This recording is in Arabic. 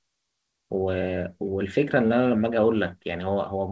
و... والفكره ان انا لما اجي اقول لك يعني هو هو